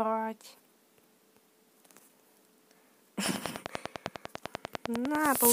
играть на